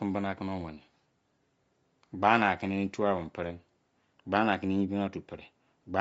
kimi beni akini o weni. Gbania kini eni tuawpvnio pi gbani akini eyinbin-otu pri gba